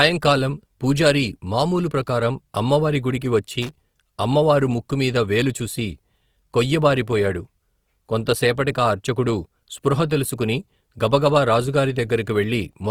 సాయంకాలం, పూజారి, మామూలు ప్రకారం, అమ్మవారి గుడికి వచ్చి, అమ్మ వారు, ముక్కుమీద వేలుచూసి, కొయ్యబారి పోయాడు, కొంతసేపటికా అర్చకుడు, స్పృహ తెలుసుకుని, గబగబా, రాజుగారి దగ్గరకు వెళ్లి,